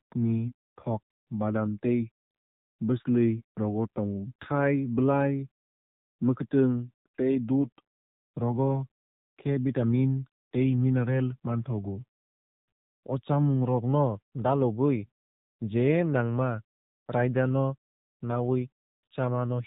ni thok badam tei bwchwlwui rogo tongo. Bwthai blai mwkhwtwng tei dudh rogo khe vitamin tei minaral manthogo. O chamung rok no dalogwui je nangma raida no nawui chama no